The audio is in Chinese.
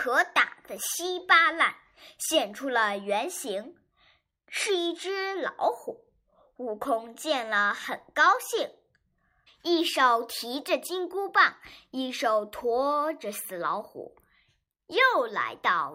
壳打得稀巴烂，现出了原形，是一只老虎。悟空见了很高兴，一手提着金箍棒，一手驮着死老虎。又来到